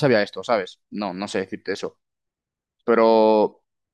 sabía esto, ¿sabes? No, no sé decirte eso. Pero